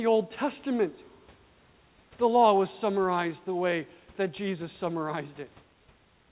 Old Testament, the law was summarized the way that Jesus summarized it.